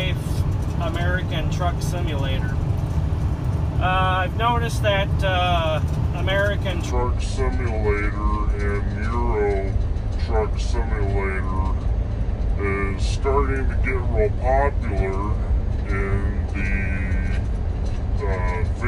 American Truck Simulator. Uh, I've noticed that uh, American Truck Simulator and Euro Truck Simulator is starting to get real popular in the uh,